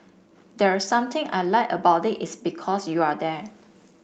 there's something I like about it because you're there